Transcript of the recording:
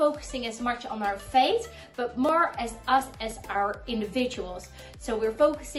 focusing as much on our faith, but more as us as our individuals. So we're focusing